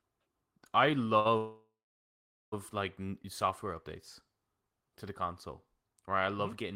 I love like n- software updates to the console. Right, I love mm-hmm. getting